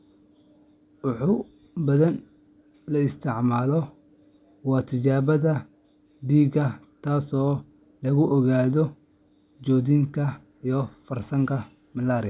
ugu badan ee la isticmaalo waa tijaabada dhiigga, taasoo lagu ogaanayo joogitaanka fayraska malaria